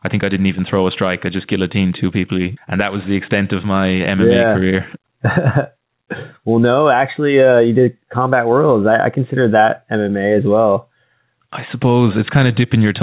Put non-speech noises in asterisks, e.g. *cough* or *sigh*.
I think I didn't even throw a strike. I just guillotined two people, and that was the extent of my MMA yeah. *laughs* career. well, no, actually, uh, you did Combat Worlds. I, I consider that MMA as well. I suppose it's kind of dipping your